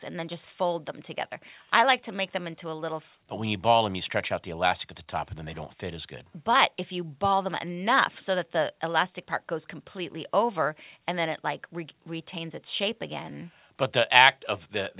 and then just fold them together. I like to make them into a little. F- but when you ball them, you stretch out the elastic at the top and then they don't fit as good. But if you ball them enough so that the elastic part goes completely over and then it like re- retains its shape again. But the act of the